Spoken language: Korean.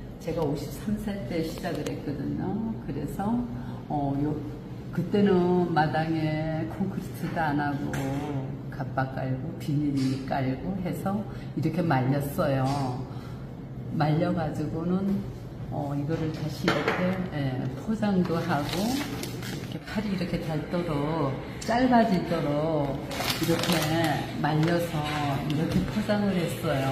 제가 53세 때 시작을 했거든요. 그래서 어, 요, 그때는 마당에 콘크리트도 안 하고 갑박 깔고 비닐 깔고 해서 이렇게 말렸어요. 말려가지고는 어, 이거를 다시 이렇게 예, 포장도 하고 이렇게 팔이 이렇게 닳도록 짧아지도록 이렇게 말려서 이렇게 포장을 했어요.